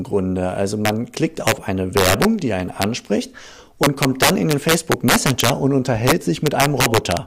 Grunde. Also man klickt auf eine Werbung, die einen anspricht und kommt dann in den Facebook Messenger und unterhält sich mit einem Roboter.